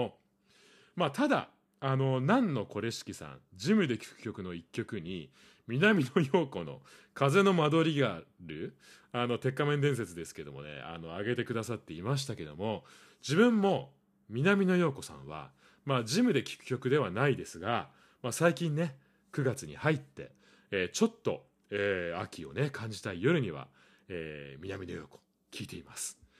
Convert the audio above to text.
もまあただあの何のこれしきさんジムで聴く曲の一曲に南野陽子の「風の間取りがある」あの鉄仮面伝説ですけどもねあの上げてくださっていましたけども自分も南野陽子さんはまあジムで聴く曲ではないですが、まあ、最近ね9月に入って、えー、ちょっと、えー、秋をね感じたい夜には、えー、南野陽子聞いています。